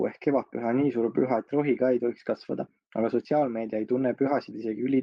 ehk kevadpüha nii suur püha, et rohi ka ei tohiks kasvada, aga sotsiaalmeedia ei tunne pühasid isegi